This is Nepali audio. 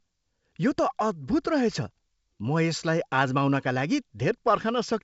यो त अद्भुत रहेछ! म यसलाई आजमाउनका लागि धेर पर्खन